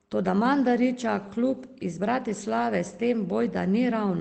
Toda Mandarića klub iz Bratislave s tem bojda ni ravno